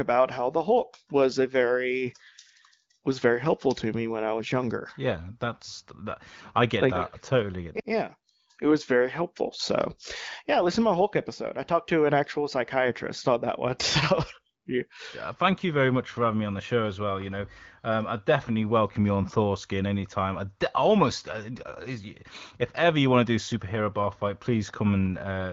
about how the Hulk was a very was very helpful to me when I was younger. Yeah, that's that. I get like, that. totally get. That. Yeah, it was very helpful. So, yeah, listen to my Hulk episode. I talked to an actual psychiatrist on that one. So yeah. Thank you very much for having me on the show as well. You know, um, I definitely welcome you on Thorskin anytime. I, de- almost, uh, if ever you want to do superhero bar fight, please come and uh,